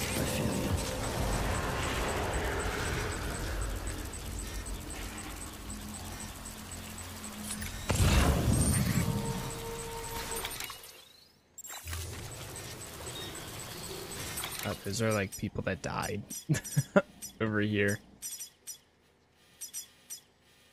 Oh, those are like people that died over here.